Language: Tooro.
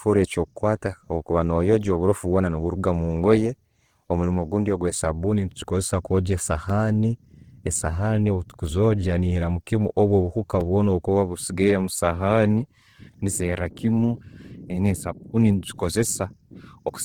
ekyo'kukwata bwo'kuba noyogya oburoffu bwona neburugamu omungoye. Omuliimu ogundi ogwesabuuni tugikozesa okwogya esahani, esahani bwezetuzogya neyiramu kimu obwo obuhuuka bwona obukuba buseigaire omusahani, nezeera kimu. Eno esaabuni ne tugikozesa